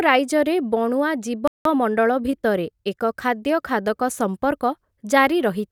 ବଣରାଇଜରେ ବଣୁଆ ଜୀବମଣ୍ଡଳ ଭିତରେ, ଏକ ଖାଦ୍ୟ-ଖାଦକ ସମ୍ପର୍କ, ଜାରି ରହିଥାଏ